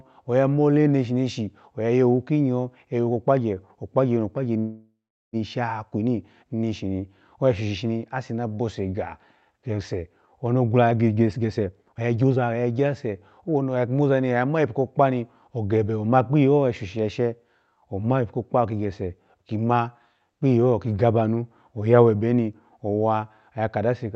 oya ya mole neshi nesh oya minyowo ya vokpag ye aya yawu okpagye shaneshi kwini eshi oya shoshi shini ase na bose gya gese, owoni oya gwula ya kese oya gyoa, oya gya se, owoni omuza ni oma ipu okpu gebe oma kpiyoho oyo, shoshi ya she, oma ipu kokpa oki kese ki ma kpiyiho ki gaba nu oyawo ebeni owa oya kadase